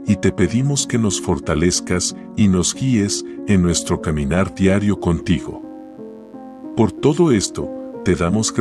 y te pedimos que nos fortalezcas y nos guíes en nuestro caminar diario contigo. Por todo esto, te damos